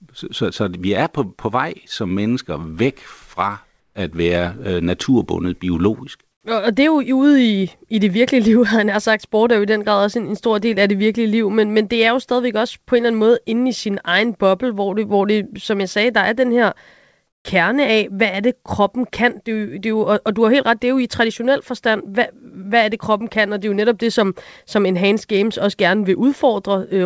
så, så, så vi er på, på vej som mennesker væk fra at være øh, naturbundet biologisk og det er jo ude i, i det virkelige liv, havde han sagt. Sport er jo i den grad også en, en stor del af det virkelige liv, men, men det er jo stadigvæk også på en eller anden måde inde i sin egen boble, hvor det, hvor det som jeg sagde, der er den her kerne af, hvad er det, kroppen kan? Det er jo, det er jo, og, og du har helt ret, det er jo i traditionel forstand, hvad, hvad er det, kroppen kan? Og det er jo netop det, som, som Enhanced Games også gerne vil udfordre. Øh,